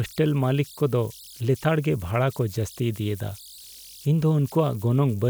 hostel ᱢᱟᱹᱞᱤᱠ ᱠᱚ ᱫᱚ ᱞᱮᱛᱟᱲ ᱜᱮ ᱵᱷᱟᱲᱟ ᱠᱚ ᱡᱟᱹᱥᱛᱤ ᱤᱫᱤᱭᱮᱫᱟ, ᱤᱧ ᱫᱚ ᱩᱝᱠᱩᱣᱟᱜ ᱜᱚᱱᱚᱝ ᱵᱟᱹᱧ